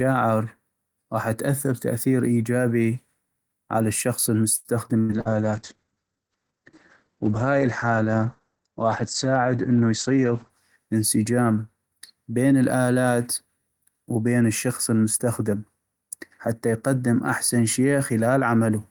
مشاعر غاح تأثر تأثير إيجابي على الشخص المستخدم الآلات ، وبهاي الحالة غاح تساعد انو يصيغ انسجام بين الآلات وبين الشخص المستخدم حتى يقدم احسن شي خلال عملو